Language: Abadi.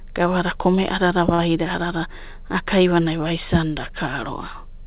Gavada komedada vaida a'adada, a'a kaivanau vaisanda akaroava.